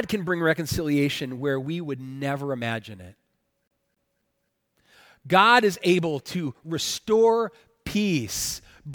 can bring reconciliation where we would never imagine it. God is able to restore peace,